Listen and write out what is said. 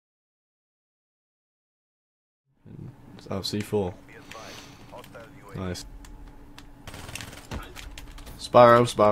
Got a kill there. Me? And, oh, C4. Nice. Sparrow,